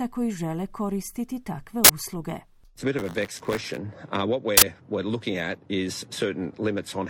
koji žele koristiti takve usluge.